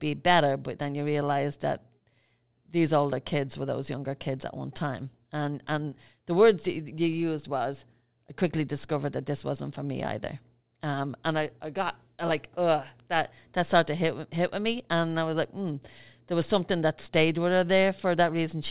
be better, but then you realized that these older kids were those younger kids at one time. And and the words you, used was, I quickly discovered that this wasn't for me either. Um, and I, I got like, ugh, that that started to hit hit with me, and I was like, hmm, there was something that stayed with her there for that reason.